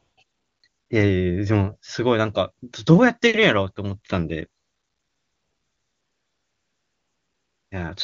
いやいやいやでも、すごいなんか、どどうやってるんやろうと思ってたんで、いや、ち